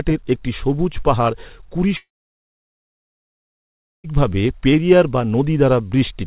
একটি সবুজ পাহাড় কুরিসুমুদিতে আংশিকভাবে পেরিয়ার বা নদী দ্বারা বেষ্টিত।